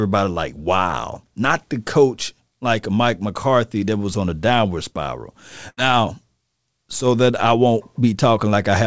everybody like wow, not the coach like Mike McCarthy that was on a downward spiral. Now, so that I won't be talking like I have